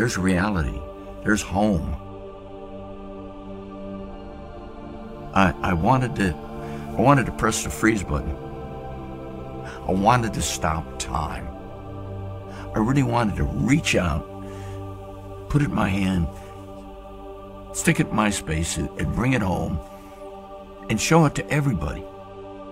there's reality, there's home. I, I wanted to I wanted to press the freeze button. I wanted to stop time. I really wanted to reach out, put it in my hand, stick it in my space, and, and bring it home, and show it to everybody.